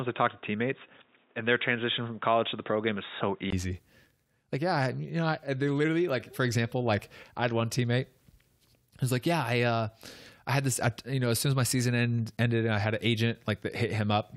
I talk to teammates and their transition from college to the pro game is so easy like, yeah, you know, I, they literally like, for example, like I had one teammate who's like, yeah, I, uh, I had this, I, you know, as soon as my season end, ended, I had an agent like that hit him up,